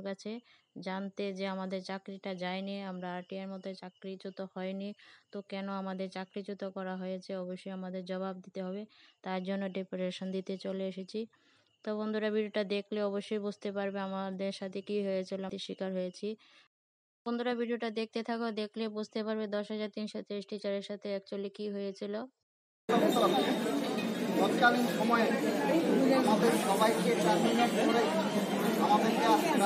কাছে জানতে যে আমাদের চাকরিটা যায়নি আমরা আরটিআর মতো চাকরিচ্যুত হয়নি তো কেন আমাদের চাকরিচ্যুত করা হয়েছে অবশ্যই আমাদের জবাব দিতে হবে তার জন্য ডেপুটেশন দিতে চলে এসেছি তো বন্ধুরা ভিডিওটা দেখলে অবশ্যই বুঝতে পারবে আমাদের সাথে কি হয়েছিল শিকার হয়েছি বন্ধুরা ভিডিওটা দেখতে থাকো দেখলে বুঝতে পারবে দশ হাজার তিনশো তেইশ টিচারের সাথে অ্যাকচুয়ালি কি হয়েছিল তৎকালীন সময়ে আমাদের সবাইকে টার্মিনেট করে আমাদেরকে